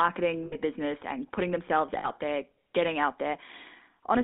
marketing business and putting themselves out there, getting out there